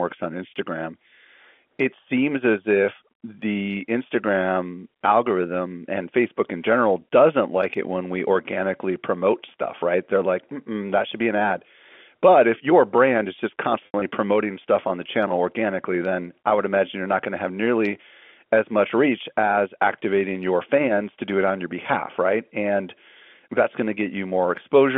works on Instagram, it seems as if the Instagram algorithm and Facebook in general doesn't like it when we organically promote stuff, right? They're like, that should be an ad. But if your brand is just constantly promoting stuff on the channel organically, then I would imagine you're not going to have nearly as much reach as activating your fans to do it on your behalf, right? And that's going to get you more exposure,